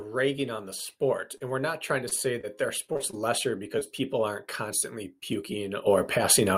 ragging on the sport, and we're not trying to say that their sport's lesser because people aren't constantly puking or passing out